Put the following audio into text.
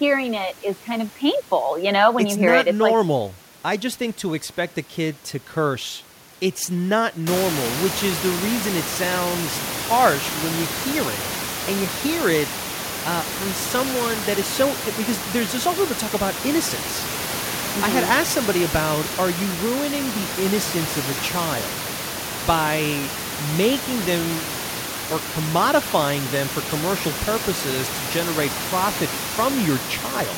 hearing it is kind of painful, you know, when it's you hear it. It's normal. Like, I just think to expect a kid to curse, it's not normal, which is the reason it sounds harsh when you hear it, and you hear it uh, from someone that is so because there's just also the talk about innocence. Mm-hmm. I had mm-hmm. asked somebody about are you ruining the innocence of a child by making them or commodifying them for commercial purposes to generate profit from your child,